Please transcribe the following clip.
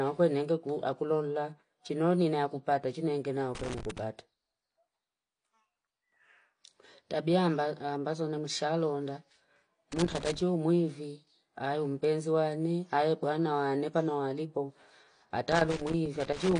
wako yenenge kukulola, chino ni inayakupata, chine enge na wako yenekupata. Tabia ambazo na mshalo onda, muntu hatachu umuivi, hae umbenzi wane, hae pwana wane pano walipo. Hatalu umuivi, hatachu